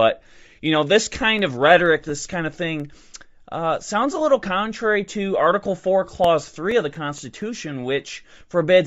But, you know, this kind of rhetoric, this kind of thing, uh, sounds a little contrary to Article 4, Clause 3 of the Constitution, which forbids